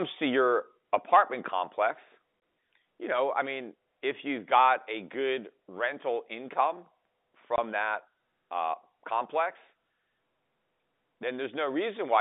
to your apartment complex, you know, I mean, if you've got a good rental income from that uh, complex, then there's no reason why